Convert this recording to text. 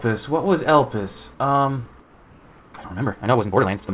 Elpis. What was Elpis? Um. I don't remember. I know it wasn't Borderlands, it's the moon, but.